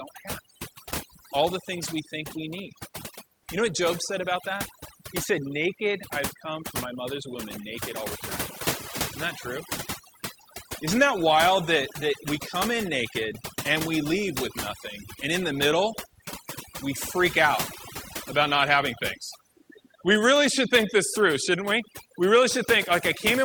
don't have, all the things we think we need. You know what Job said about that? He said, Naked I've come from my mother's womb, and naked I'll return. Isn't that true? Isn't that wild that, that we come in naked and we leave with nothing, and in the middle, we freak out about not having things? We really should think this through, shouldn't we? We really should think, like, I came in